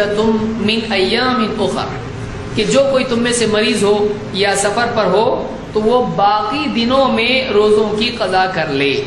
من ايام کہ جو کوئی تم میں سے مریض ہو یا سفر پر ہو تو وہ باقی دنوں میں روزوں کی قضا کر لے